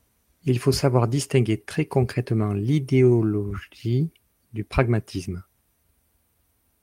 Il faut savoir distinguer très concrètement l’idéologie du pragmatisme.